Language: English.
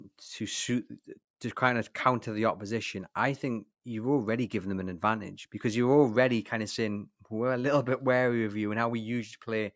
to suit to kind of counter the opposition, I think you've already given them an advantage because you're already kind of saying we're a little bit wary of you and how we usually play